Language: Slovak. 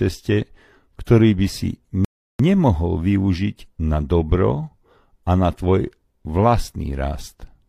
ceste, ktorý by si nemohol využiť na dobro a na tvoj vlastný rast.